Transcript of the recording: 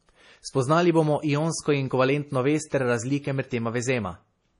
Spoznali bomo ionsko in kovalentno vez ter razlike med tema vezema.